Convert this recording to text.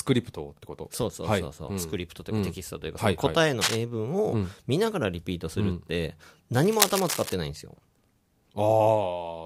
クリプトってことそうそうそうそう、はい、スクリプトというかテキストというか、うん、答えの英文を見ながらリピートするって、何も頭使ってないんですよ。あ